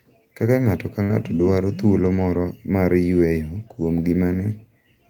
Kaka ng’ato ka ng’ato dwaro thuolo moro mar yweyo kuom ngimane